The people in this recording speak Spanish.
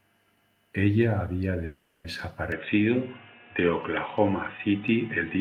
Ella había desaparecido de Oklahoma City el día anterior.